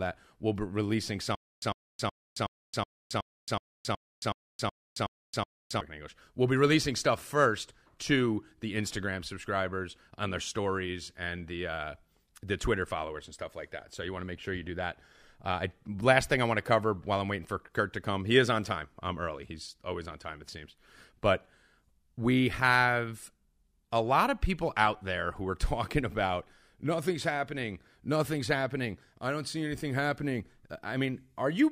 that. We'll be releasing fucking English. We'll be releasing stuff first to the Instagram subscribers on their stories and the uh, the Twitter followers and stuff like that. So you want to make sure you do that. Uh, I, last thing I want to cover while I'm waiting for Curt to come, he is on time. I'm early. He's always on time, it seems. But we have a lot of people out there who are talking about nothing's happening, nothing's happening. I don't see anything happening. Uh, I mean, are you